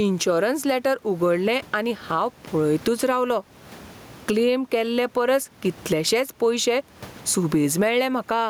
Insurance letter उगडलें आनी हांव पळयतच रावलों. क्लेम केल्लेपरस कितलशेच पयशे सुबेज मेळ्ळे म्हाका.